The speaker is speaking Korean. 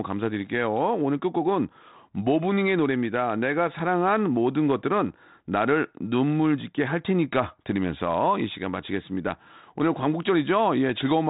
감사드릴게요. 오늘 끝곡은 모브닝의 노래입니다. 내가 사랑한 모든 것들은 나를 눈물 짓게 할 테니까 들으면서 이 시간 마치겠습니다. 오늘 광복절이죠? 예, 즐거운